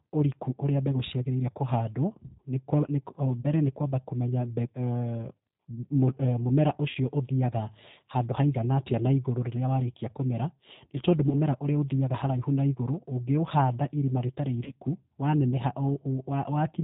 ũriku ũrĩa mbegũ ciagĩrĩrwo kũhandambere nĩ kwamba kũmenya mũmera ũcio ũthiaga handũ haigana atĩa na igũrũ rĩrĩa warĩkia kũmera, nĩtondu rĩrĩa mũmera ũthiaga haraihu nũigũrũ ũngĩũhanda irima itarĩ iriku waneneha wakinya